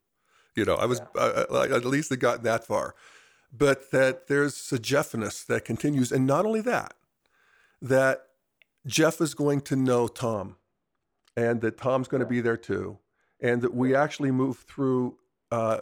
You know, I was yeah. I, I, at least it got that far but that there's a Jeffiness that continues. And not only that, that Jeff is going to know Tom and that Tom's going to be there too. And that we actually move through, uh,